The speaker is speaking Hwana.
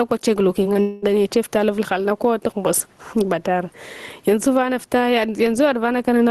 tokachi ghukayin ane zhita neche vita ifla thghal kowa ta ghunbas ta badar yandzu vana vitaya yausa vana kanana